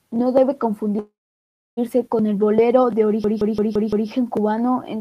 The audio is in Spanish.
No debe confundirse con el bolero de origen cubano en